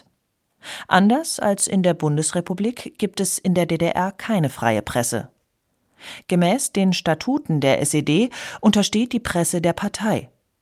Anders als in der Bundesrepublik gibt es in der DDR keine freie Presse. Gemäß den Statuten der SED untersteht die Presse der Partei.